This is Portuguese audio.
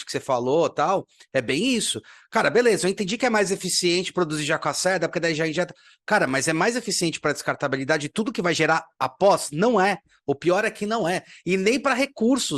que você falou, tal. É bem isso. Cara, beleza. Eu entendi que é mais eficiente produzir já com a seda, porque daí já injeta. Cara, mas é mais eficiente para descartabilidade tudo que vai gerar após? Não é. O pior é que não é. E nem para recursos